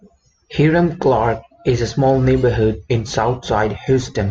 Hiram Clarke is a small neighborhood in south side Houston.